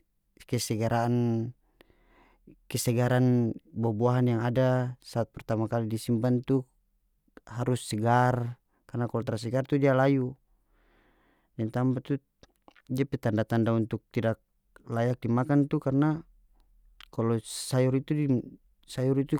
kesegaran kesegaran bua-buahan yang ada saat pertama kali disimpan tu harus segar karna kalu tara segar tu dia layu deng tamba tu dia pe tanda-tanda untuk tidak layak dimakan tu karna kalo sayor itu di sayor itu